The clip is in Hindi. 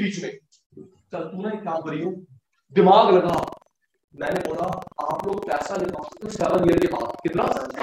बीच में चल तू ना एक काम करियो दिमाग लगा मैंने बोला आप लोग पैसा निकाल सकते सेवन ईयर के बाद कितना